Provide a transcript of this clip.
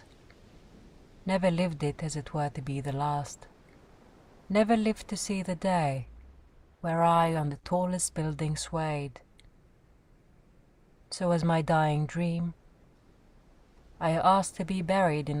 Never lived it as it were to be the last. Never lived to see the day where I on the tallest building swayed. So was my dying dream I asked to be buried in